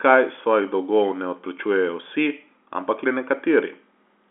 zakaj svojih dolgov ne odplačujejo vsi, ampak le nekateri?